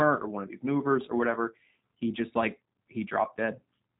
or one of these movers or whatever, he just like he dropped dead.